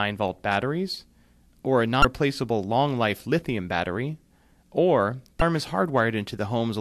9 volt batteries, or a non replaceable long life lithium battery, or alarm is hardwired into the home's